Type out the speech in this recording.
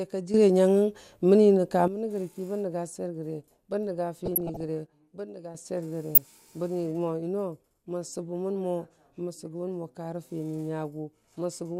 ka jəre nyangəng mənə kamənə yə ki bən nənga swer gəre bən nənga fini yəre bən nəngn swer gəre, məni mo yəno mən sʊbəmən mo mən sʊgʊmən mo karə fini nyagʊ mən sʊgʊmən